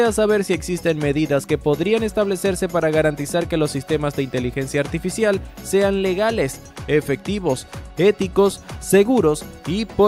saber si existen medidas que podrían establecerse para garantizar que los sistemas de inteligencia artificial sean legales, efectivos, éticos, seguros y por